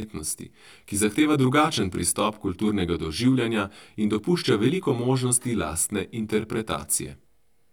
umetnosti, ki zahteva drugačen pristop kulturnega doživljanja in dopušča veliko možnosti lastne interpretacije.